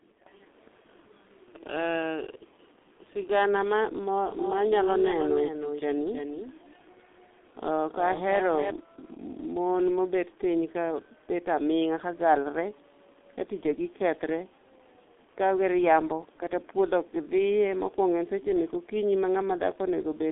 Eh sigana ma mo ma anyalo neno e picha ni, ok ahero mon mobet piny ka bet aming'a ka galre ka tije gi kethre. Ka giriambo kata puodho ok gidhiye mokwongo en seche mek okinyi ma ng'ama dhako onego obed